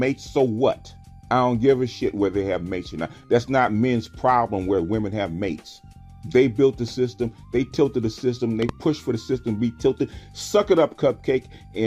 mates, so what? I don't give a shit whether they have mates or not. That's not men's problem where women have mates. They built the system, they tilted the system, they pushed for the system to be tilted. Suck it up, cupcake,